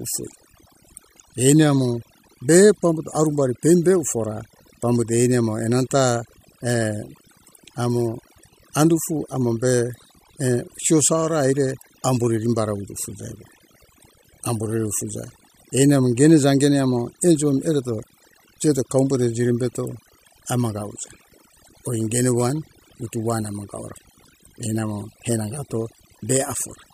foi eni amo be pambuto arumbari pembe ufora pambo deire mo enanta err amo andufu amo be err siusora eire amburi rimbara utu fuza evure amborere ufuza ani amo gine zangene amo enjo mi ereto sejo kamburi beto hamaga uja oingene wan utu wan amag ora enamo angato be afora